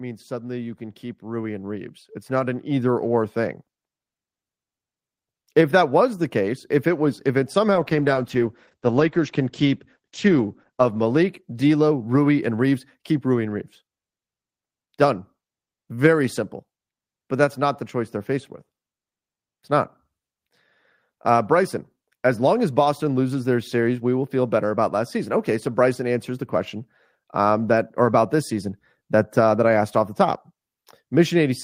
means suddenly you can keep Rui and Reaves. It's not an either or thing. If that was the case, if it was, if it somehow came down to the Lakers can keep two of Malik, D'Lo, Rui, and Reaves, keep Rui and Reaves. Done. Very simple. But that's not the choice they're faced with. It's not. Uh, Bryson, as long as Boston loses their series, we will feel better about last season. Okay, so Bryson answers the question um, that or about this season that uh, that I asked off the top. Mission 86